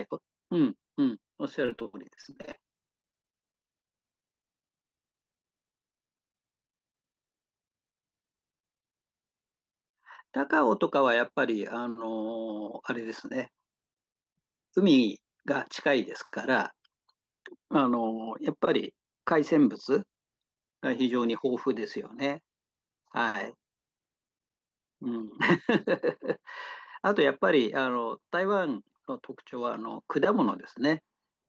い。おうん、うん。おっしゃる通りですね。高尾とかはやっぱり、あのーあれですね、海が近いですから、あのーやっぱり海鮮物が非常に豊富ですよね。はい。うん、あとやっぱり、あの、台湾の特徴は、あの、果物ですね。